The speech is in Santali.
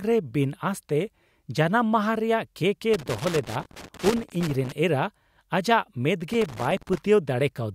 ᱨᱮ ᱵᱤᱱ ᱟᱸᱥᱛᱮ ᱡᱟᱱᱟᱢ ᱢᱟᱦᱟ ᱨᱮᱭᱟᱜ ᱠᱮᱠ ᱮ ᱫᱚᱦᱚ ᱞᱮᱫᱟ ᱩᱱ ᱤᱧᱨᱮᱱ ᱮᱨᱟ ᱟᱡᱟᱜ ᱢᱮᱸᱫᱜᱮ ᱵᱟᱭ ᱯᱟᱹᱛᱭᱟᱹᱣ ᱫᱟᱲᱮ ᱠᱟᱣᱫᱟ